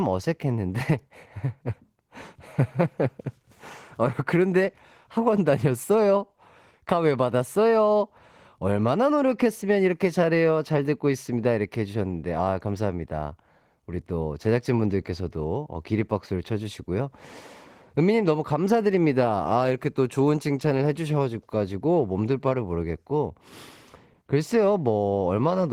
어색했는데. 어, 그런데 학원 다녔어요. 가외 받았어요. 얼마나 노력했으면 이렇게 잘해요. 잘 듣고 있습니다. 이렇게 해주셨는데, 아, 감사합니다. 우리 또 제작진분들께서도 어, 기립박수를 쳐주시고요. 은미님 너무 감사드립니다. 아, 이렇게 또 좋은 칭찬을 해주셔가지고 몸 둘 바를 모르겠고. 글쎄요, 뭐, 얼마나